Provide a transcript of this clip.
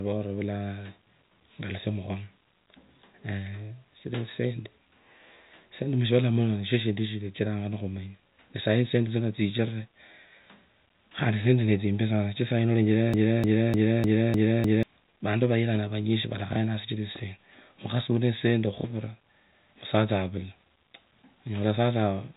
uvurire vulagio ari eeeh, engalusie mukhunu, sichira tsisendi, tsisendi mushivala muno nitswi tsilachiranga nikhumenya khandi tsisendi nitsimpii sana, sichira nolechora mandoa, tsisendi nitsio, tsilachiranga vantu nivakhayana mukhasi wunetsisendi, musatsa avula, onyola sasa